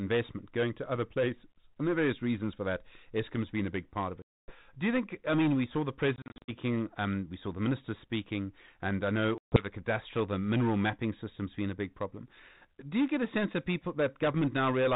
investment going to other places, and there are various reasons for that. Eskom's been a big part of it. Do you think, I mean, we saw the president speaking, um, we saw the ministers speaking, and I know the cadastral, the mineral mapping system's been a big problem. Do you get a sense that people that government now